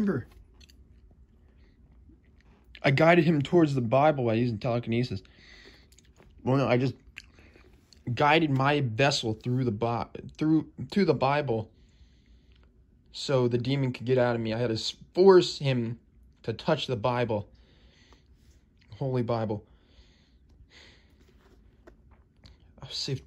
remember. I guided him towards the Bible by using telekinesis. Well, no, I just guided my vessel through the through to the Bible so the demon could get out of me. I had to force him to touch the Bible. Holy Bible. I was saved